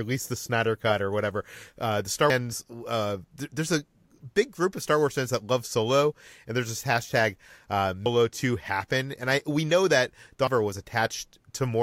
release the Snyder Cut or whatever. Uh, the Star fans, uh, th- there's a big group of Star Wars fans that love Solo, and there's this hashtag uh, Make Solo Two Happen, and I we know that Donald Glover was attached to